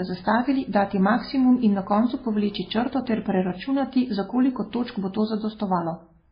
ga zastavili, dati maksimum in na koncu povleči črto ter preračunati, za koliko točk bo to zadostovalo.